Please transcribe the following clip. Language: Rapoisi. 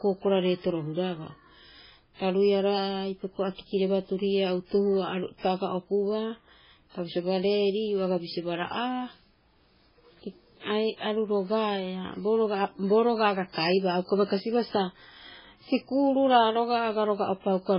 kookora reetoro huraba. Ta ruiia roga'a agai aitoko a kekerebaa turi'ee a utuhua ta aga opubaa, ta bisiobaa, reriiu. Aga bisiobaa aa, ai aru rogaea. Bo roga, bo roga aga kaibaa, a uka bai kasibaa sa sikuururaa roga'a, aga roga'upa hukuia.